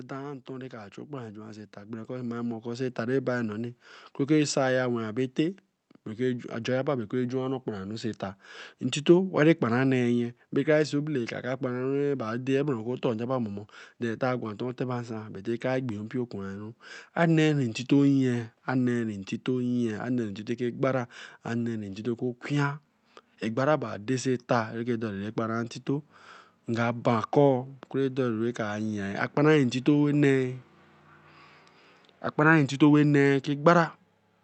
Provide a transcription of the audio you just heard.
ada'a ntɔ̄ kara chu okpara-ru ju'a ose eta-ri. Gbere kɔ̄ mma rɛ mɔ̄ oso nta rɛ bai nnɔ̄ni, guru oku rɛ saiya wɛ'ɛ ebo etɛ, ajɔ yaba bɛ oku-rɛ ju'a-ri okpara-ru oso eta. Ntito wa ri kpara nēē nyɛ. Ƹbɛ karari si'i obele-e, kara-kara kpara rɛ aba ede'e bārā ru oku ɔ̄tɔ̄ yaba mɔ̄mɔ̄ then ta-a gwa ntɔ otebe nsā bɛ tɛ kara-ri gbi'a mpio kua'ru. Anɛri ntito nyɛ, anɛri ntito nyɛ, anɛri ntito oku egbara, anɛri ntito oku oki-a. Egbara ba-a dɛ̄ oso eta rɛ dɔ̄iru e-kpara ntito. Nga ba kɔ ku rɛ dɔiru kara yiai akpara ri ntito wɛ nɛ-ɛ, akpara-ri ntito wɛ ɔɛɛ oku egbara;